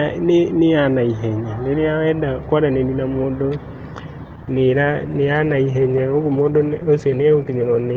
nĩ ya naihenya. Rĩrĩa wenda kwaranĩria na mũndũ, nĩ ya naihenya, ũguo mũndũ ũcio nĩagũkinyĩrwo nĩ